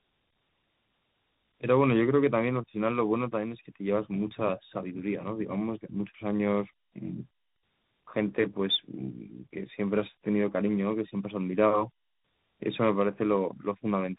Pero bueno, yo creo que también al final lo bueno también es que te llevas mucha sabiduría, ¿no? Digamos, de muchos años, mm, gente pues mm, que siempre has tenido cariño, que siempre has admirado. Eso me parece lo, lo fundamental.